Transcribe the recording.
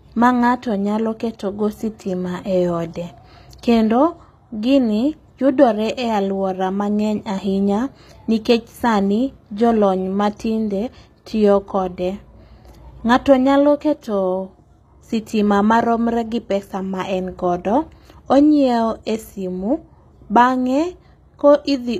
ma ng'ato nyalo keto go sitima e ode kendo gini yudore e aluora mang'eny ahinya nikech sani jolony matinde tiyo kode. Ng'ato nyalo keto sitima maromre gi pesa ma en godo onyiewo e simu v bang'e ko idhi